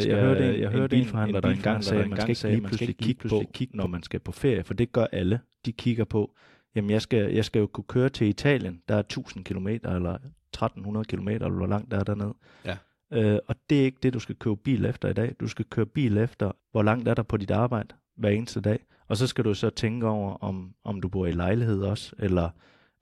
skal, jeg hørte en, en bilforhandler, der engang sagde, man skal ikke lige pludselig kigge på, når man skal på ferie, for det gør alle. De kigger på, jamen jeg skal, jeg skal jo kunne køre til Italien, der er 1000 km eller 1300 km, eller hvor langt der er dernede. Ja. Øh, og det er ikke det, du skal købe bil efter i dag. Du skal købe bil efter, hvor langt er der på dit arbejde hver eneste dag. Og så skal du så tænke over, om, om du bor i lejlighed også, eller,